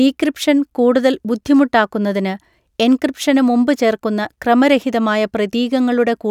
decryption കൂടുതൽ ബുദ്ധിമുട്ടാക്കുന്നതിന്, എൻക്രിപ്‌ഷന് മുമ്പ് ചേർക്കുന്ന ക്രമരഹിതമായ പ്രതീകങ്ങളുടെ